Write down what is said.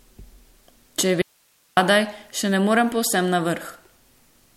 Če je zadaj, še ne morem povsem na vrhu.